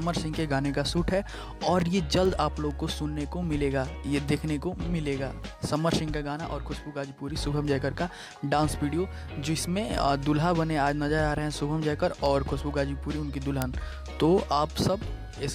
सिंह के गाने का सूट है और ये जल्द आप लोग को सुनने को मिलेगा ये देखने को मिलेगा समर सिंह का गाना और खुशबू गाजीपुरी शुभम जयकर का डांस वीडियो जिसमें दुल्हा बने आज नजर आ रहे हैं शुभम जयकर और खुशबू गाजीपुरी उनकी दुल्हन तो आप सब इस